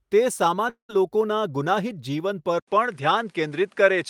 તે સામાન્ય લોકોનાં ગુનાહિત જીવન પર પણ ધ્યાન કેન્દ્રિત કરે છે.